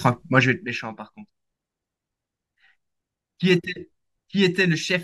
être, moi, je vais être méchant, par contre. Qui était, qui était le chef